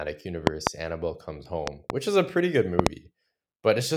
universe, Annabelle Comes Home, which is a pretty good movie, but it's just